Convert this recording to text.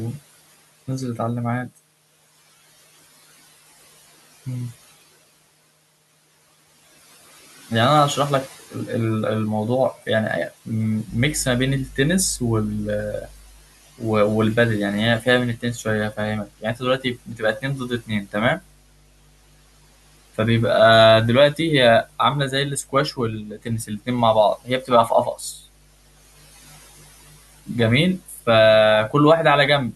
أسبوع ننزل أتعلم عادي مم. يعني أنا هشرح لك ال- ال- الموضوع يعني م- ميكس ما بين التنس وال و- والبدل يعني هي فيها من التنس شوية هفهمك يعني أنت دلوقتي بتبقى اتنين ضد اتنين تمام فبيبقى دلوقتي هي عاملة زي الاسكواش والتنس الاتنين مع بعض هي بتبقى في قفص جميل فكل واحد على جنب